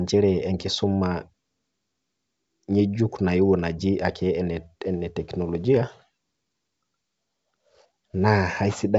nchere enkisuma ngejuk ake nayeuo naji eneteknolojia, naa isidan